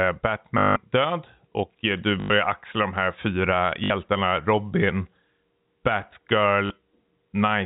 Batman död. Och eh, du börjar axla de här fyra hjältarna, Robin, Batgirl,